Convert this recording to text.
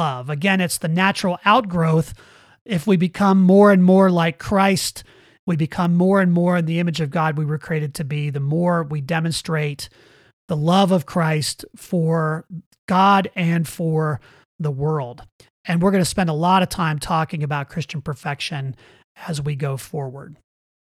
love. Again, it's the natural outgrowth. If we become more and more like Christ, we become more and more in the image of God we were created to be, the more we demonstrate the love of Christ for God and for the world. And we're going to spend a lot of time talking about Christian perfection as we go forward.